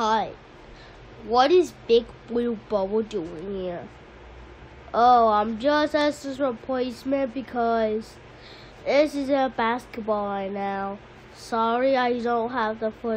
cut. What is Big Blue Bubble doing here? Oh, I'm just as his replacement because this is a basketball right now. Sorry, I don't have the